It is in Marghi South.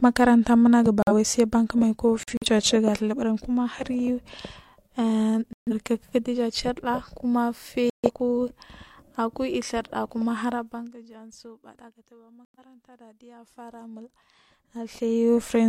makaranta munagu bawal sa banku mai chitu galthukuhu kuma har yu durku duja huri ga chirda kuma fiya aku aku yithurda ma hara banku tsuvur bada makaranta yafara nrul atheyu friends